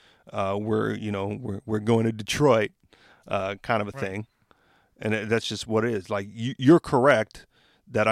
Uh, we're you know we're we're going to Detroit, uh, kind of a right. thing, and that's just what it is. Like you, are correct that